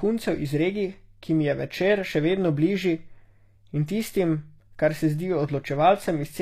vrhuncev iz regij, ki jim je Večer še vedno bližji, in tistim, kar se zdi odločevalcem iz